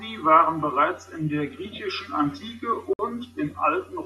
waren bereits in der griechischen Antike und im Alten